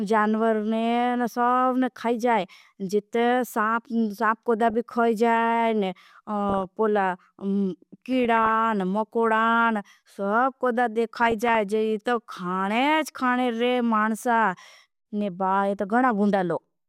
जाणवर ने सब खाय जाए, जी ते साप कोड़ा भी खाय जाए, कीड़ा, मकोड़ा, सब कोड़ा धेखाय जाय, जी तो खाने था खाने रहे मानस ने बा ये तो गणा बुंदा लो।